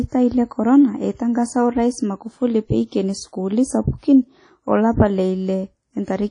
le Corona :Eitangasa Orais Magufuli peikeni sukulini sapikin olapa le ile entariki